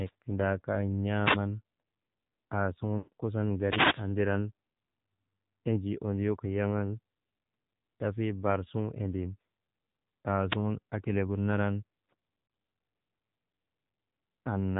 enek tindaa kaa n̰aaman aasugun kusan karii andiran, enjii onduyoka yaŋan tafii baar suŋun edin aasuŋun akilagu naran